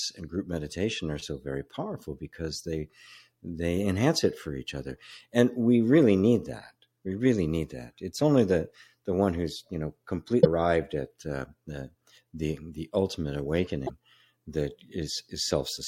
and group meditation are so very powerful because they they enhance it for each other and we really need that we really need that it's only the the one who's you know completely arrived at uh, the, the the ultimate awakening that is is self